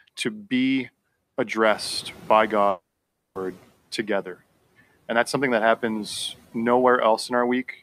to be addressed by God word together. And that's something that happens nowhere else in our week.